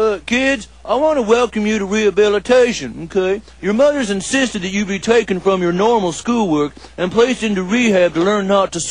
Uh, kids, I want to welcome you to rehabilitation, okay? Your mother's insisted that you be taken from your normal schoolwork and placed into rehab to learn not to